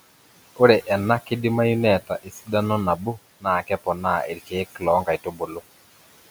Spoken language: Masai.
ore ena keidimayu neeta esidano nabo naa kepoonaa iirkeek loo nkaitubulu